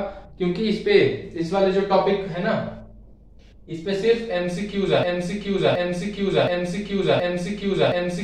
क्योंकि इस पे इस वाले जो टॉपिक है ना इस पे सिर्फ एमसीक्यूज